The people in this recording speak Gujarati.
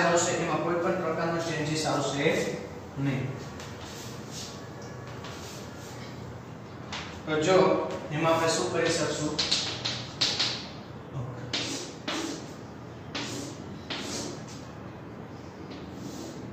આવશે એમાં કોઈ પણ પ્રકારનો ચેન્જીસ આવશે નહીં તો જો એમાં આપણે શું કરી શકશું